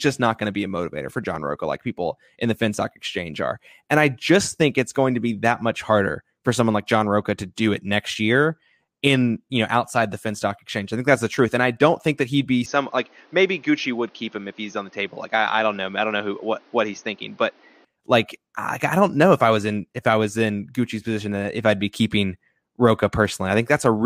just not going to be a motivator for John Rocha like people in the Finstock Exchange are. And I just think it's going to be that much harder for someone like John Rocha to do it next year in you know outside the Finstock Exchange. I think that's the truth, and I don't think that he'd be some like maybe Gucci would keep him if he's on the table. Like I, I don't know, I don't know who what what he's thinking, but like I, I don't know if I was in if I was in Gucci's position uh, if I'd be keeping Rocha personally. I think that's a